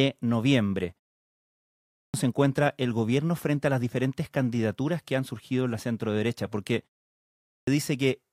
noviembre. se encuentra el gobierno frente a las diferentes candidaturas que han surgido en la centro-derecha? Porque dice que